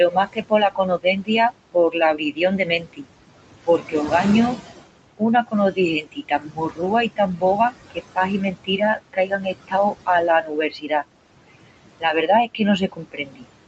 más que pola conocencia, pola abrición de menti. Porque ogañu una conoci genti tan morrúa i tan boba que pahi mentira qu'aigan estau ala nuversidá. La verdá es que no se comprendi